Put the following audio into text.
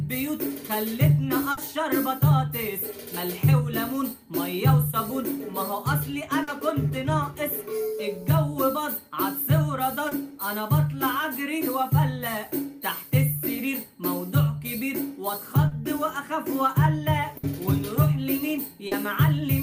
بيوت خلتني أقشر بطاطس ملح وليمون مية وصابون ما هو أصلي أنا كنت ناقص جرس انا بطلع اجري وافلق تحت السرير موضوع كبير واتخض واخاف واقلق ونروح لمين يا معلمين